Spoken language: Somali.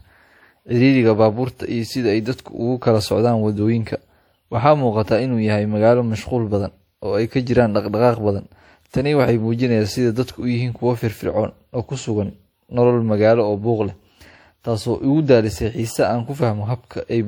ciriiriga baabuurta iyo sida ay dadku ugu kala socdaan waddooyinka. Waxaa muuqata in uu yahay magaalo mashquul badan oo ay ka jirto dhaqdhaqaaq badan. Tani waxay muujinaysaa sida dadku u yihiin kuwo firfircoon oo ku sugan nolol magaalo oo buuq leh, taas oo igu dhalisay xiise aan ku fahmo habka ay